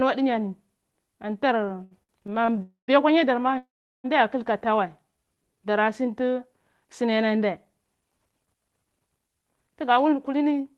awa dinyani anitara mambi akwa nya dar ma dara kl kata wae dara sni ana ndae tgawul ni kulini